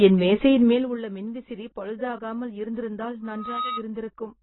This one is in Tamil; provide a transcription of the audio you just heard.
என் மேசையின் மேல் உள்ள மின்விசிறி பழுதாகாமல் இருந்திருந்தால் நன்றாக இருந்திருக்கும்